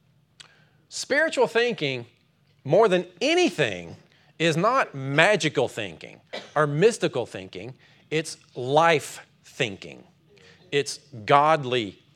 Spiritual thinking, more than anything, is not magical thinking or mystical thinking. It's life thinking, it's godly